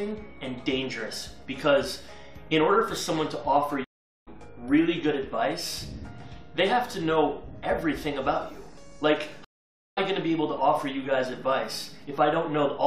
and dangerous because in order for someone to offer really good advice, they have to know everything about you. Like, I going to be able to offer you guys advice if I don't know all